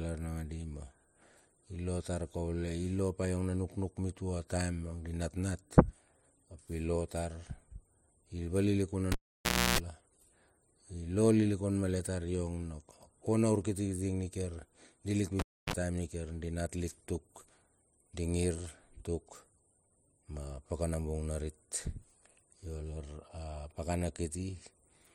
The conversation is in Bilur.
lar nagadi ma, ilotar kaule. I lopa na iong na nuknuk mitua a taem ang di natnat ap i lo tar, i valilikun na dala. Ilo lilikun malet tar na yong na ko na urkitikiti ing nikiar di lik taem nikiar di nat lik tuk di ngir tuk ma pakanabung narit a pakana kiti